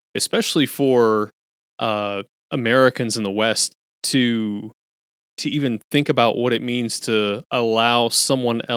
especially for uh americans in the west to to even think about what it means to allow someone